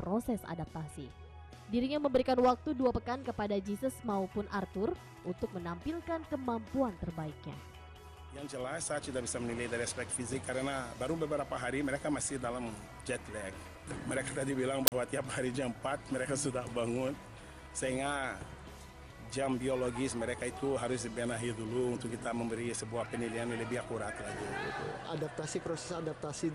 proses adaptasi. Dirinya memberikan waktu dua pekan kepada Jesus maupun Arthur untuk menampilkan kemampuan terbaiknya. Yang jelas saya tidak bisa menilai dari aspek fisik karena baru beberapa hari mereka masih dalam jet lag. Mereka tadi bilang bahwa tiap hari jam 4 mereka sudah bangun. Sehingga jam biologis mereka itu harus dibenahi dulu untuk kita memberi sebuah penilaian yang lebih akurat lagi. Adaptasi proses adaptasi